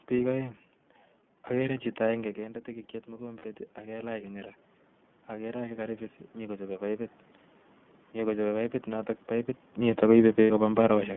biik peng, agere chito agenge konde tikikiot mokombeet I ak kailach kinyira. Ak agere age koribiis ak mii kochobee paipuut, mi kochobe paiput notok paiput nitok koibe beek kobaa mbarenik,